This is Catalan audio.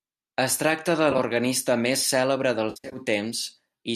Es tracta de l'organista més cèlebre del seu temps i